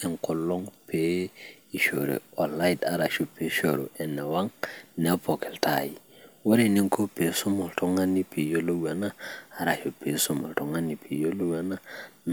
enkolong pee ishoru elight ashu pishoru enewang, nepok iltai, ore enaiko pisum oltungani peyiolou ena, arashu pisum oltungani peyiolou ena,